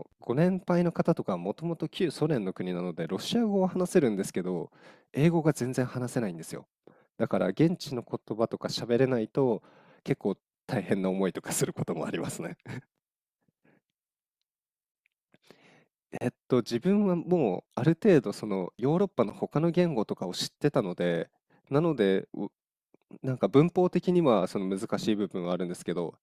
ご年配の方とかはもともと旧ソ連の国なので、ロシア語は話せるんですけど、英語が全然話せないんですよ。だから現地の言葉とか喋れないと、結構大変な思いとかすることもありますね。えっと、自分はもうある程度そのヨーロッパの他の言語とかを知ってたので、なので、うなんか文法的にはその難しい部分はあるんですけど、